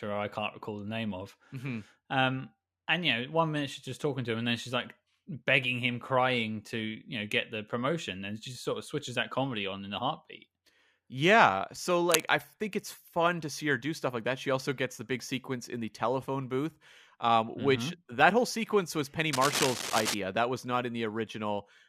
I can't recall the name of. Mm-hmm. Um, and you know, one minute she's just talking to him, and then she's like begging him, crying to you know get the promotion, and she sort of switches that comedy on in a heartbeat. Yeah, so like I think it's fun to see her do stuff like that. She also gets the big sequence in the telephone booth um, mm-hmm. which that whole sequence was Penny Marshall's idea. That was not in the original